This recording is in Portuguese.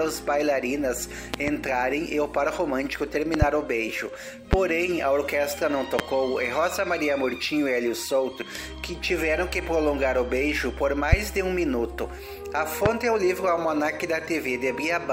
os bailarinas entrarem e o par romântico terminar o beijo. Porém, a orquestra não tocou e Rosa Maria Murtinho e Hélio Souto que tiveram que prolongar o beijo por mais de um minuto. A fonte é o livro Almanac da TV de Bia